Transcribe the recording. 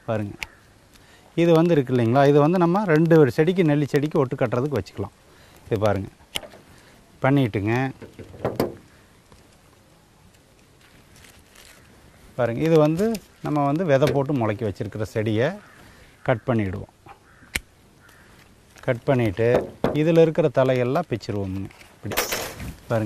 பாருங்கள் இது வந்து இருக்கு இல்லைங்களா இது வந்து நம்ம ரெண்டு செடிக்கு நெல்லி செடிக்கு ஒட்டு கட்டுறதுக்கு வச்சுக்கலாம் இது பாருங்கள் பண்ணிட்டுங்க பாருங்கள் இது வந்து நம்ம வந்து விதை போட்டு முளைக்க வச்சுருக்கிற செடியை கட் பண்ணிவிடுவோம் கட் பண்ணிவிட்டு இதில் இருக்கிற தலையெல்லாம் பிச்சிருவோமுங்க இப்படி பாருங்கள்